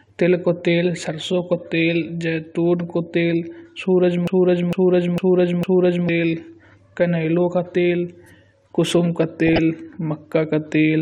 तिल का तेल, सरसों का तेल, जैतून का तेल, सूरजमुखी तेल, कैनेलो का तेल। कुसुम का तेल, मक्का का तेल,